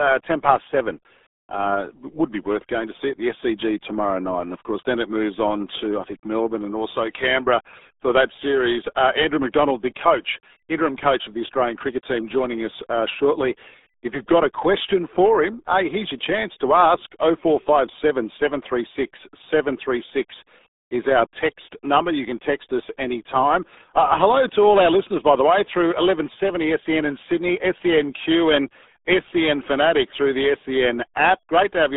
uh, 10 past 7 uh, would be worth going to see at the SCG tomorrow night. And of course, then it moves on to, I think, Melbourne and also Canberra for that series. Uh, Andrew McDonald, the coach, interim coach of the Australian cricket team, joining us uh, shortly. If you've got a question for him, hey, here's your chance to ask. 0457 736 736 is our text number. You can text us anytime. Uh, hello to all our listeners, by the way, through 1170 SEN in Sydney, SENQ and SEN fanatic through the SEN app. Great to have you